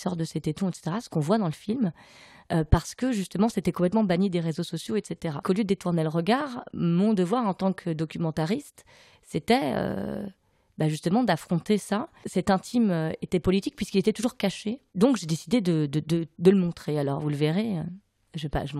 sort de ces tétons, etc., ce qu'on voit dans le film. Euh, parce que justement c'était complètement banni des réseaux sociaux, etc. Au lieu de détourner le regard, mon devoir en tant que documentariste, c'était euh, bah, justement d'affronter ça. Cet intime euh, était politique puisqu'il était toujours caché. Donc j'ai décidé de, le montrer. Alors vous le verrez. Hein. Je, pas, je